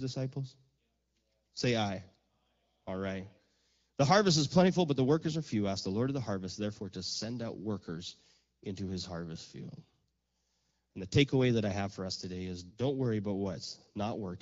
disciples? Say I. All right. The harvest is plentiful, but the workers are few. Ask the Lord of the harvest, therefore, to send out workers into his harvest field. And the takeaway that I have for us today is don't worry about what's not working.